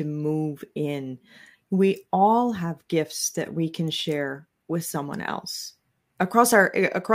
move in. We all have gifts that we can share with someone else across our eh, across